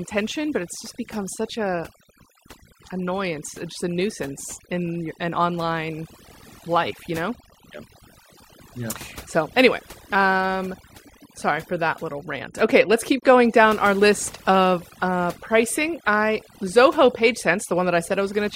intention, but it's just become such a annoyance, uh, just a nuisance in an online life, you know? Yeah. Yeah. So anyway, um sorry for that little rant. Okay, let's keep going down our list of uh pricing. I Zoho Page Sense, the one that I said I was going to